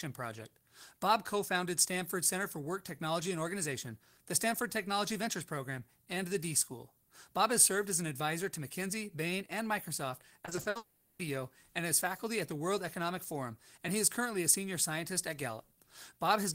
Project. Bob co founded Stanford Center for Work Technology and Organization, the Stanford Technology Ventures Program, and the D School. Bob has served as an advisor to McKinsey, Bain, and Microsoft, as a fellow IDEO, and as faculty at the World Economic Forum, and he is currently a senior scientist at Gallup. Bob has